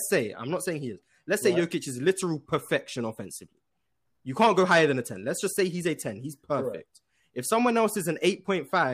say I'm not saying he is. Let's say right. Jokic is literal perfection offensively. You can't go higher than a 10. Let's just say he's a 10. He's perfect. Right. If someone else is an 8.5,